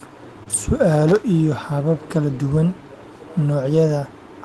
Su'aalo iyo habab kala duwan, noocyada